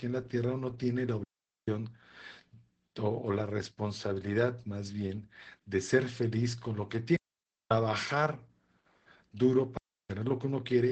en la tierra, uno tiene la obligación o, o la responsabilidad más bien de ser feliz con lo que tiene trabajar duro para obtener lo que uno quiere